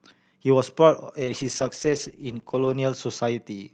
he was proud of his success in colonial society